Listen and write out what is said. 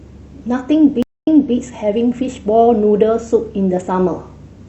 nothing beats having fishball noodle soup in the summer